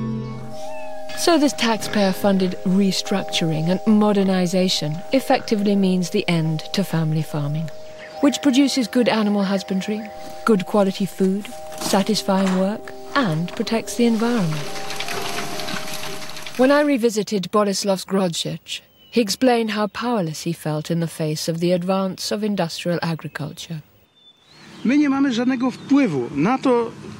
So, this taxpayer funded restructuring and modernisation effectively means the end to family farming, which produces good animal husbandry, good quality food, satisfying work, and protects the environment. When I revisited Borislav's Grodzic, he explained how powerless he felt in the face of the advance of industrial agriculture. My nie mamy żadnego wpływu na to,